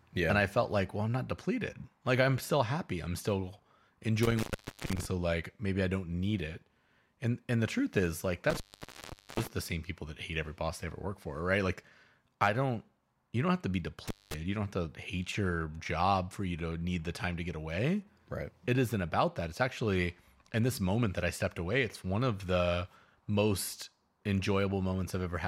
Yeah. And I felt like, well, I'm not depleted. Like I'm still happy. I'm still enjoying So like maybe I don't need it. And and the truth is, like, that's are the same people that hate every boss they ever work for, right? Like, I don't you don't have to be depleted. You don't have to hate your job for you to need the time to get away. Right. It isn't about that. It's actually in this moment that I stepped away, it's one of the most enjoyable moments I've ever had